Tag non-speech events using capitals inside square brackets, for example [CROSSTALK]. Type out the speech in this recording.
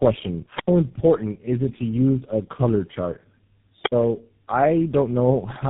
question: How important is it to use a color chart? So I don't know [LAUGHS] how